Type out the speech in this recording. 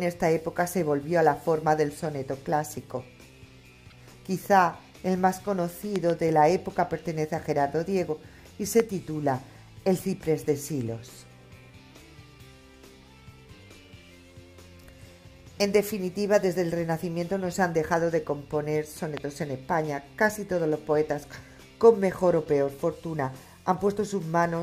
esta época se volvió a la forma del soneto clásico. Quizá el más conocido de la época pertenece a Gerardo Diego y se titula El ciprés de Silos. En definitiva, desde el Renacimiento no se han dejado de componer sonetos en España. Casi todos los poetas, con mejor o peor fortuna, han puesto sus manos